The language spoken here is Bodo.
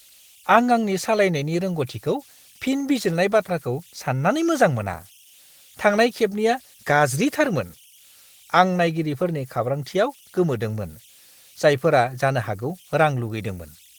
आं आंनि सालायनायनि रोंग'थिखौ फिन बिजिरनाय बाथ्राखौ सान्नानै मोजां मोना। थांनाय खेबनिया गाज्रिथारमोन। आं नायगिरिफोरनि खाब्रांथिआव गोमोदोंमोन, जायफोरा जानो हागौ रां लुगैदोंमोन।